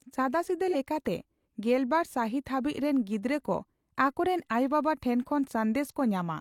ᱥᱟᱫᱟᱥᱤᱫᱟᱹ ᱞᱮᱠᱟᱛᱮ ᱜᱮᱞᱵᱟᱨ ᱥᱟᱦᱤᱛ ᱦᱟᱹᱵᱤᱡ ᱨᱤᱱ ᱜᱤᱫᱽᱨᱟᱹ ᱠᱚ ᱟᱠᱚ ᱨᱮᱱ ᱟᱭᱳᱼᱵᱟᱵᱟ ᱴᱷᱮᱱ ᱠᱷᱚᱱ ᱥᱟᱸᱫᱮᱥ ᱠᱚ ᱧᱟᱢᱟ ᱾